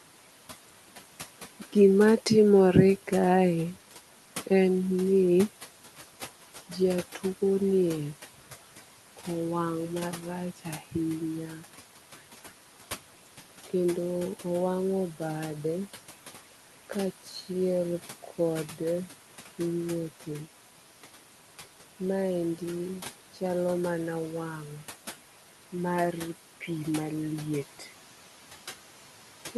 Gima timore kae en ni jatuo nie owang' marach ahinya. Kendo owang'o bade kachiel kod yuothe. Maendi chalo mana wang' mar pi maliet.